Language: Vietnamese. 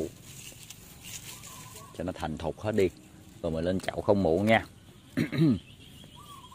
cho nó thành thục hết đi rồi mình lên chậu không muộn nha